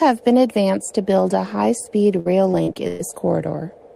have been advanced to build a high-speed rail link in this corridor.